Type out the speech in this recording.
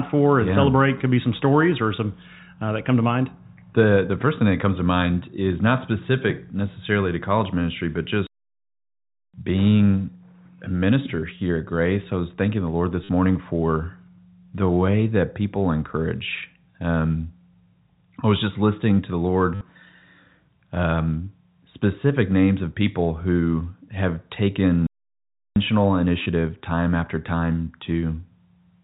for and yeah. celebrate? Could be some stories or some uh, that come to mind. The the first thing that comes to mind is not specific necessarily to college ministry, but just being a minister here at Grace. I was thanking the Lord this morning for the way that people encourage. Um, I was just listening to the Lord um, specific names of people who have taken intentional initiative time after time to